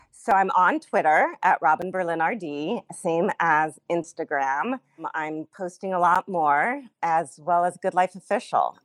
So I'm on Twitter at Robin Berlin RD, same as Instagram. Um, I'm posting a lot more, as well as Good Life Official,